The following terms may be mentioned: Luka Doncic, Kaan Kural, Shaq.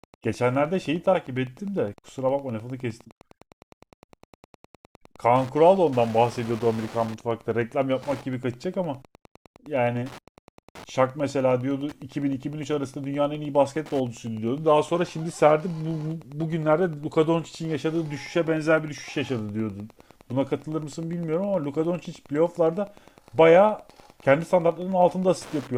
Geçenlerde şeyi takip ettim de kusura bakma lafını kestim. Kaan Kural da ondan bahsediyordu Amerikan mutfakta. Reklam yapmak gibi kaçacak ama yani Şak mesela diyordu 2000-2003 arasında dünyanın en iyi basketbolcusu diyordu. Daha sonra şimdi serdi bu, bu- bugünlerde Luka Doncic'in yaşadığı düşüşe benzer bir düşüş yaşadı diyordu. Buna katılır mısın bilmiyorum ama Luka Doncic playofflarda bayağı kendi standartlarının altında asist yapıyor